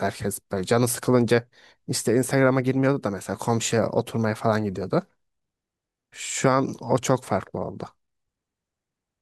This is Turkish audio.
herkes. Böyle canı sıkılınca işte Instagram'a girmiyordu da mesela komşuya oturmaya falan gidiyordu. Şu an o çok farklı oldu.